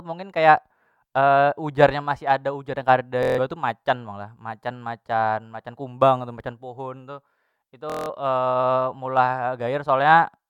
mungkin kaya ujarnya masih ada ujarnya kareda jua tu macan pang lah macan- macan macan kumbang atau macan pohon tu itu meulah gaer soalnya